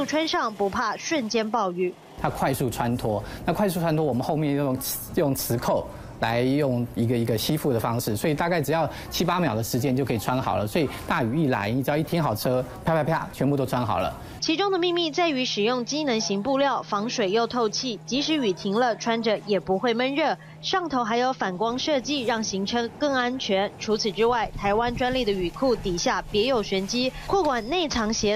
穿上，不怕瞬间暴雨。它快速穿脱，那快速穿脱，我们后面用用磁扣。来用一个一个吸附的方式，所以大概只要七八秒的时间就可以穿好了。所以大雨一来，你只要一停好车，啪啪啪，全部都穿好了。其中的秘密在于使用机能型布料，防水又透气，即使雨停了，穿着也不会闷热。上头还有反光设计，让行车更安全。除此之外，台湾专利的雨裤底下别有玄机，裤管内藏鞋